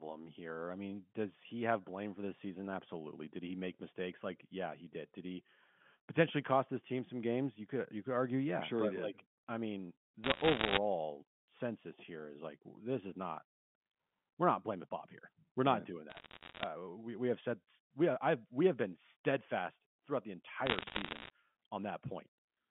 here. I mean, does he have blame for this season? Absolutely. Did he make mistakes? Like, yeah, he did. Did he potentially cost his team some games? You could you could argue, yeah. I'm sure. like, I mean, the overall census here is like this is not we're not blaming Bob here. We're not right. doing that. Uh, we, we have said we have, I've, we have been steadfast throughout the entire season on that point.